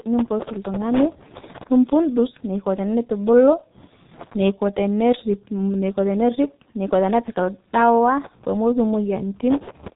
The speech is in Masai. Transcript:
nimpotu ltung'ani, nimpundus neiko teneitubulu, neiko teneriip, mmh neiko tenerip, neiko tenepii ldawa pemetum moyianitin,